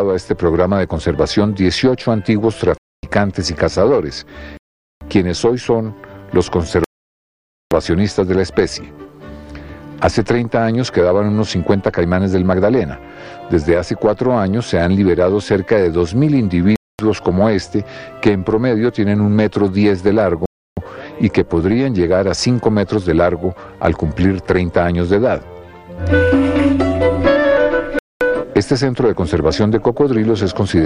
a este programa de conservación 18 antiguos traficantes y cazadores, quienes hoy son los conservacionistas de la especie. Hace 30 años quedaban unos 50 caimanes del Magdalena. Desde hace cuatro años se han liberado cerca de 2.000 individuos como este, que en promedio tienen un metro 10 de largo y que podrían llegar a 5 metros de largo al cumplir 30 años de edad. Este centro de conservación de cocodrilos es